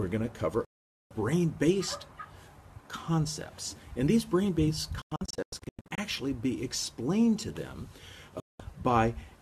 going to cover brain based concepts. And these brain based concepts can actually be explained to them by